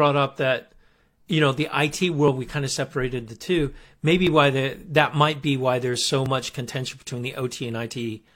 brought up that, you know, the IT world, we kind of separated the two. Maybe why the, that might be why there's so much contention between the OT and IT